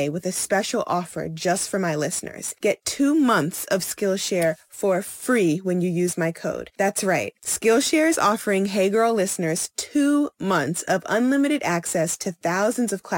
with a special offer just for my listeners. Get two months of Skillshare for free when you use my code. That's right. Skillshare is offering Hey Girl listeners two months of unlimited access to thousands of